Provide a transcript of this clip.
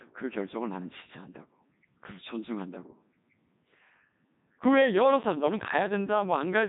그 결정을 나는 지지한다고. 그를 존중한다고. 그 외에 여러 사람 너는 가야 된다, 뭐 안 가야